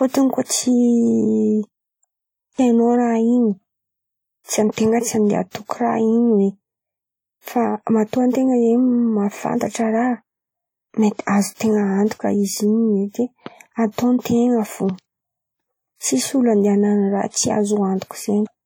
fôtony koa tsy hainô raha in̈y, tsy an-ten̈a tsy an-ten̈a atoky raha in̈y oe. Fa matoa an-ten̈a zen̈y mahafantatra raha mety azon-ten̈a antoka izy in̈y mety ataon-ten̈a fo tsisy olo andeha an̈ano raha tsy azo antoko zen̈y.